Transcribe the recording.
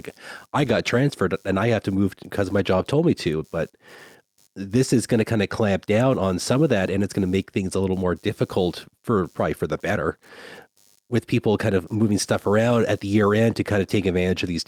i got transferred and i have to move because my job told me to but this is going to kind of clamp down on some of that and it's going to make things a little more difficult for probably for the better with people kind of moving stuff around at the year end to kind of take advantage of these